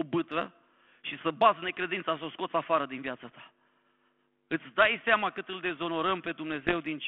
bâtră și să bazi necredința, să o scoți afară din viața ta. Îți dai seama cât îl dezonorăm pe Dumnezeu din